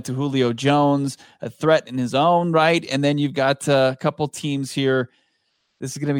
to Julio Jones, a threat in his own right. And then you've got uh, a couple teams here. This is going to be